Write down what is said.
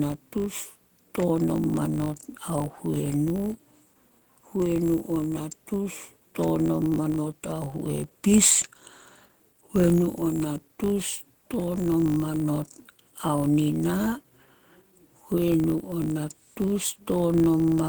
natus tonom o manot ao huenu, huenu o natus tonom o manot manot ao huepis, huenu o natus tonom o manot ao nina, huenu o natus tonom o